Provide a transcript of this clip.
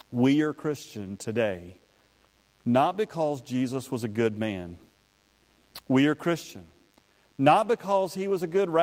we are Christian today not because Jesus was a good man. We are Christian. Not because he was a good